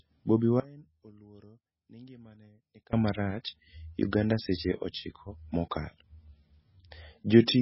Bobi Wine oluoro ni ngimane ni kama rach' Uganda Seche 9 mokalo. Joti